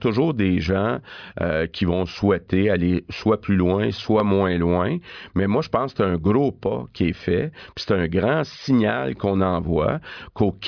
toujours des gens euh, qui vont souhaiter aller soit plus loin, soit moins loin. Mais moi, je pense que c'est un gros pas qui est fait. Puis c'est un grand signal qu'on envoie qu'au